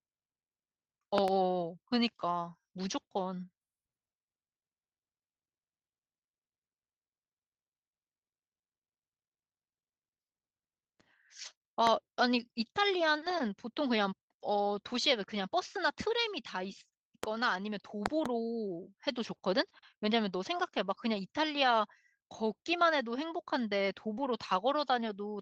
어어, 그니까. 무조건. 어, 아니, 이탈리아는 보통 그냥, 어, 도시에 그냥 버스나 트램이 다 있, 거나 아니면 도보로 해도 좋거든? 왜냐면 너 생각해. 막 그냥 이탈리아 걷기만 해도 행복한데 도보로 다 걸어 다녀도